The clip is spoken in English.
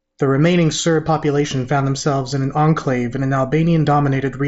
The remaining Serb population found themselves in an enclave in an Albanian-dominated